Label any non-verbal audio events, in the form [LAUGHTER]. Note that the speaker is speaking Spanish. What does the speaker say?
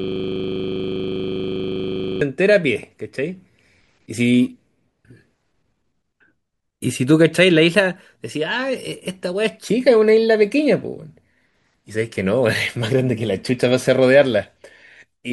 entera a pie, ¿cachai? Y si, y si tú, ¿cachai? La isla decía, ah, e- esta weá es chica, es una isla pequeña, pues. Y sabéis que no, [LAUGHS] es más grande que la chucha para hacer rodearla. Y,